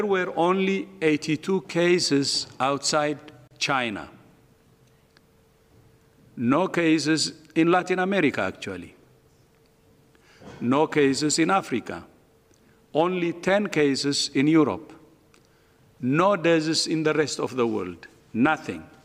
were only 82 cases outside China. No cases in Latin America, actually. No cases in Africa only 10 cases in Europe. No deaths in the rest of the world. Nothing.